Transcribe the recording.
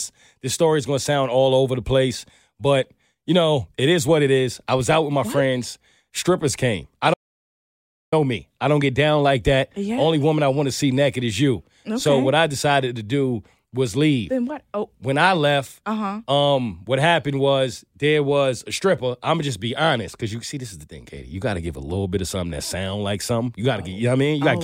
This story is going to sound all over the place, but you know, it is what it is. I was out with my what? friends. Strippers came. I know me. I don't get down like that. Yeah. Only woman I want to see naked is you. Okay. So what I decided to do was leave. Then what? Oh, when I left, uh huh. Um, what happened was there was a stripper. I'm gonna just be honest, cause you see, this is the thing, Keity. You got to give a little bit of something that sound like something. You got to oh. get, you know what I mean? You got to oh.